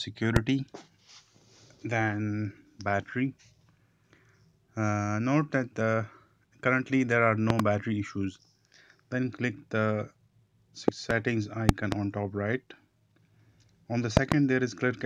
security, then battery. Uh, note that uh, currently there are no battery issues. Then click the settings icon on top right on the second there is clear